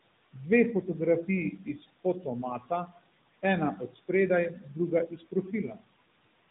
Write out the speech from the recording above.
Dve fotografiji iz fotomata, ena od spredaj, druga iz profila ...